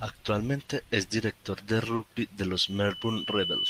Actualmente es director de rugby de los Melbourne Rebels.